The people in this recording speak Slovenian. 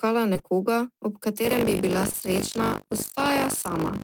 iskala nekoga, ob katerem bi bila srečna, ostaja sama.